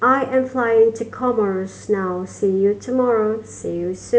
I am flying to Comoros now see you tomorrow see you